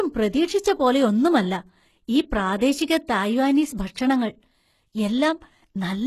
പ്രതീക്ഷിച്ച പോലെയൊന്നുമല്ല ഈ പ്രാദേശിക തായ്വാനീസ് ഭക്ഷണങ്ങൾ, എല്ലാം നല്ല